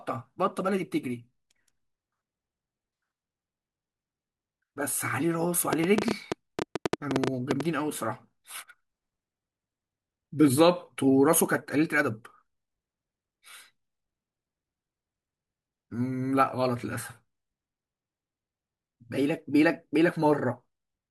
بطة بطة بلدي بتجري بس عليه راس وعليه رجل كانوا جامدين أوي الصراحة بالظبط وراسه كانت قليلة الأدب مم، لا غلط للأسف باقيلك باقيلك باقيلك مرة